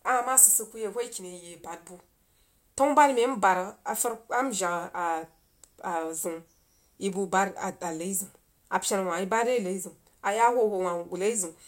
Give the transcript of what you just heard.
a hah ma sigsig ku yi ahwoi kiniye abad bu tenubor məi a mjagh. Tanabariməi afarko am jag a zing ibəg wuh bad a rezəun a pena wah i bad re rezəun aya hwohwo wah arezəun.